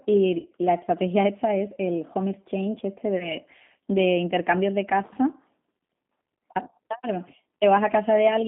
Y la estrategia esta es el home exchange, este de, de intercambios de casa Ah, Claro, te vas a casa de